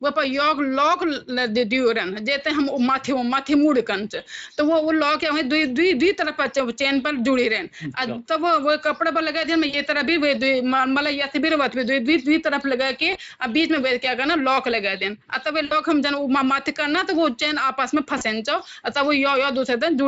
सकदन जनि -अनाज, मेवा, मसाला, सूखा मछ्छा